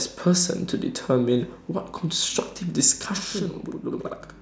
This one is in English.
person to determine what constructive discussion would look like